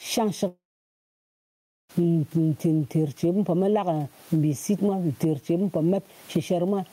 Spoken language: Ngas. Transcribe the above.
shang shɨk ng ng nɗin ter ce mu pe me la kɨ mbì sit mwa. Ntèr ce mu pe met shɨ sher mwa.